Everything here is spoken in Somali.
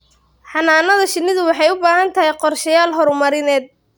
Xannaanada shinnidu waxay u baahan tahay qorshayaal horumarineed.